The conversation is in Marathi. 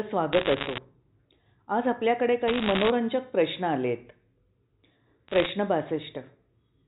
स्वागत असो आज आपल्याकडे काही मनोरंजक प्रश्न आलेत प्रश्न बासष्ट